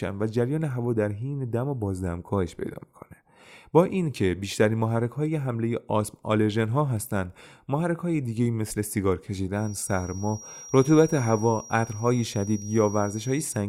میشن و جریان هوا در حین دم و بازدم کاهش پیدا میکنه با اینکه بیشترین محرک های حمله آسم آلرژن ها هستند محرک های دیگه مثل سیگار کشیدن سرما رطوبت هوا عطرهای شدید یا ورزش های سنگین